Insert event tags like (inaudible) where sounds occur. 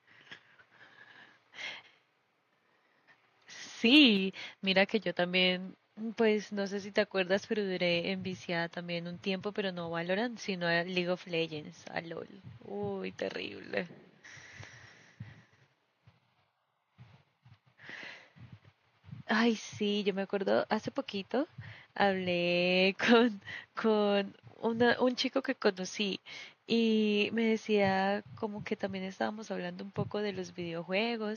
Sí, mira que yo también, pues no sé si te acuerdas, pero duré enviciada también un tiempo, pero no a Valorant, sino a League of Legends, a LOL. Uy, terrible. Ay, sí, yo me acuerdo hace poquito hablé (laughs) con, con una- un chico que conocí y me decía como que también estábamos hablando un poco de los videojuegos